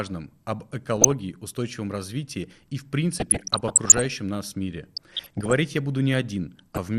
важном, об экологии, устойчивом развитии и, в принципе, об окружающем нас мире. Говорить я буду не один, а